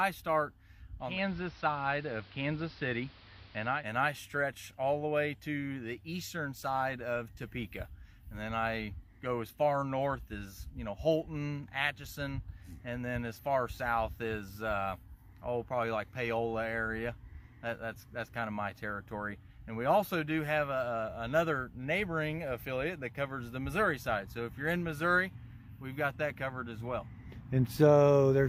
start on the Kansas side of Kansas City and I stretch all the way to the eastern side of Topeka. And then I go as far north as, you know, Holton, Atchison, and then as far south as, uh, oh, probably like Paola area. That, that's, that's kind of my territory. And we also do have a, another neighboring affiliate that covers the Missouri side. So if you're in Missouri, we've got that covered as well. And so there's